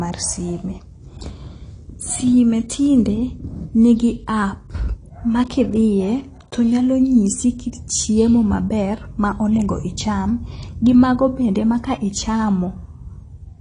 mar sime. Sime tinde nigi app ma kidhie to nyalo nyisi kit chiemo maber ma onego icham gi mago bende ma ka ichamo